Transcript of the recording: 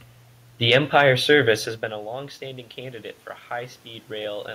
The Empire Service has been a long-standing candidate for high-speed rail and